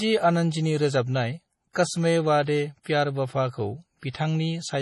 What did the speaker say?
कल्याणजी-आनंदजीनि रोजाबनाय 'कस्मे वाड़े प्यार वफा'खौ बिथांनि